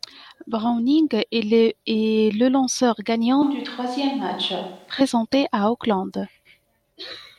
Browning est le lanceur gagnant du troisième match, présenté à Oakland.